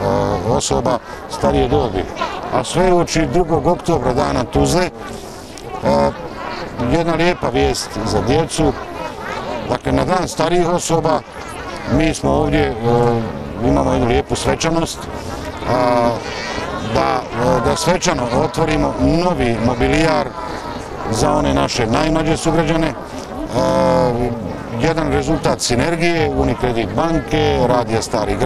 osoba starije dobi, a sve uoči 2. oktobra dana Tuzle, jedna lijepa vijest za djecu. Dakle, na dan starijih osoba mi smo ovdje, imamo jednu lijepu svečanost, da svečano otvorimo novi mobilijar za one naše najmlađe sugrađane, Eh, jedan rezultat sinergije Unikredit banke, radija Stari